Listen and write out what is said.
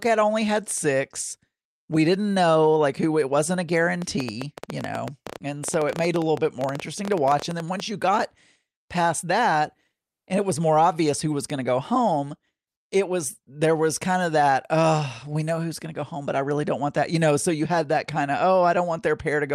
cookout only had six. We didn't know like who it wasn't a guarantee, you know. And so it made it a little bit more interesting to watch. And then once you got past that and it was more obvious who was going to go home, it was there was kind of that oh we know who's going to go home but i really don't want that you know so you had that kind of oh i don't want their pair to go